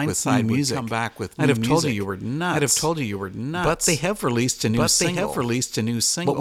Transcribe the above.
Blindside would come back with new music, I'd have told you you were nuts. But they have released a new single.